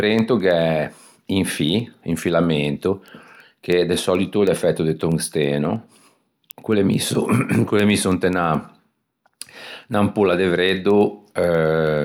drento gh'é un fî, un filamento che de solito o l'é fæto de tungsteno ch'o l'é ch'o l'é misso inte unn'ampolla de vreddo eh